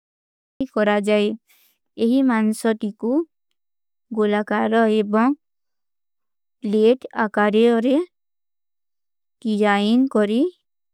କରା ଜାଏ। ଯହୀ ମାନ୍ସା ତିକୁ ଗୋଲାକାର ଏବଂଗ ଲେଟ ଆକାରେ ଅରେ କିଜାଇନ କରୀ।